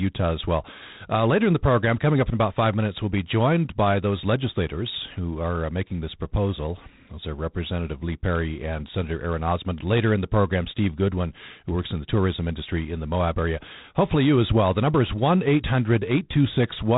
Utah as well. Uh, later in the program, coming up in about five minutes, we'll be joined by those legislators who are uh, making this proposal. Those are Representative Lee Perry and Senator Aaron Osmond. Later in the program, Steve Goodwin, who works in the tourism industry in the Moab area. Hopefully, you as well. The number is 1 800 826